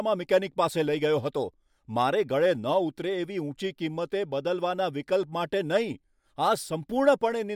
mechanic પાસે લઈ ગયો હતો, મારે ગળે ન ઉતરે એવી ઊંચી કીમતે બદલવાના વિકલ્પ માટે નહીં, આ સંપૂર્ણપણે